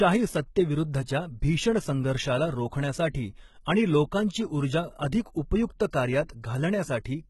शाही सत्तेविरुद्धच्या भीषण संघर्षाला रोखण्यासाठी आणि लोकांची ऊर्जा अधिक उपयुक्त कार्यात घालण्यासाठी